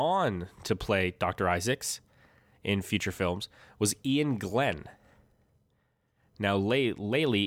on to play Dr. Isaacs in future films was Iain Glen. Now, lately,